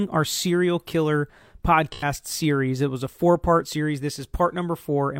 our serial killer podcast series. It was a four part series. This is part number four,